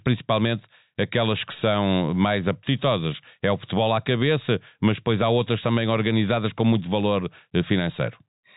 principalmente aquelas que são mais apetitosas. É o futebol à cabeça, mas depois há outras também organizadas com muito valor eh, financeiro.